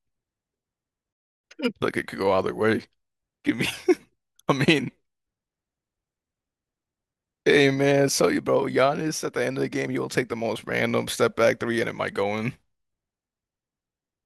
Look, it could go either way. Give me. I mean. Hey man, so you bro, Giannis at the end of the game, you'll take the most random step back three and it might go in.